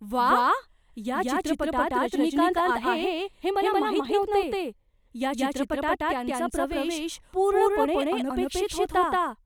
वाह! या चित्रपटात रजनीकांत आहे हे मला माहीत नव्हते. या चित्रपटात त्यांचा प्रवेश पूर्णपणे अनपेक्षित होता.